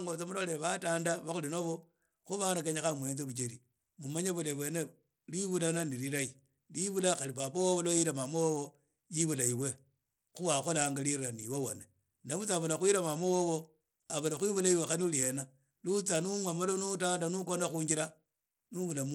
tsa mulale badanda ba khuli nabo khu bana khenyekha muhenze bujeri mumanye bulahi bwene libulana ne lilahi libula khali babobo lwa yahila mamobo yibula iwe khu bakhulanga rita na butsa anyala kwhilaa mama wobo abula khwibula ibe khano uli hena lwa utsia ni unywa malwa ni utada ni ukhona khu njira ni ubula